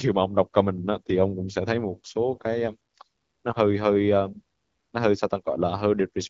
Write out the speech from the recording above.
khi mà ông đọc comment đó, thì ông cũng sẽ thấy một số cái ờ, nó hơi hơi ờ, nó hơi sao ta gọi là hơi disrespect